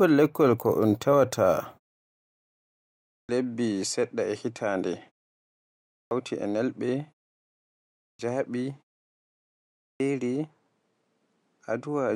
lekkol ko un tawaata e lebbi seɗɗa a hitande hawti e nelɓe, jaaɓe, ere, sauwake,